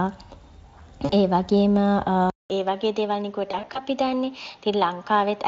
ඒ වගේම ඒ වගේ දේවල්නේ ගොඩක් අපි දන්නේ. ඉතින් ලංකාවෙත්